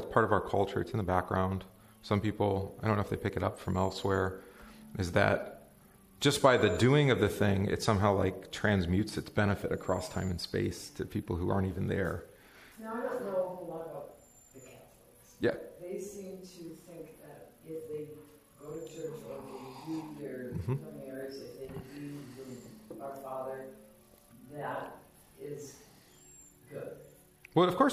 part of our culture, it's in the background. Some people, I don't know if they pick it up from elsewhere, is that just by the doing of the thing, it somehow like transmutes its benefit across time and space to people who aren't even there. Now, I don't know a whole lot about the Catholics. Yeah. They seem to think that if they go to church or they do their mm-hmm. if they do the, Our Father, that is good. Well, of course